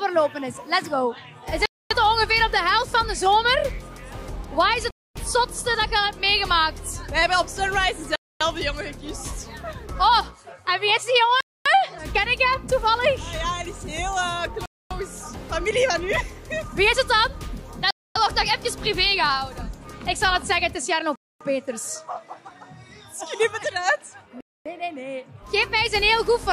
verlopen is. Let's go. We zitten ongeveer op de helft van de zomer. Wat is het zotste dat je hebt meegemaakt? We hebben op Sunrise dezelfde jongen gekust. Oh, en wie is die jongen? Ken ik hem toevallig? ja, hij is heel eh, close. Familie van u. Wie is het dan? Dat wordt nog even privé gehouden. Ik zal het zeggen, het is Jarno Peters. eruit. het eruit. Nee, nee, nee. Geef mij eens een heel goed